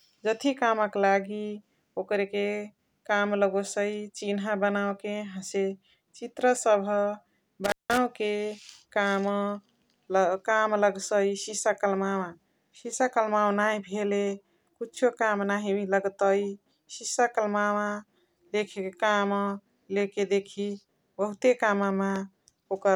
जथी काम क लागि ओकरे के काम लगोसइ चिन्ह बनाउ के हसे चितत्र सभ के काम काम लग्सइ सिसा कल्मावा । सिसा कल्मावा नाही भेले किचो काम नाही लतइ । सिसा कल्मावा देखे के काम लेके देखी बहुते काम मा ओकर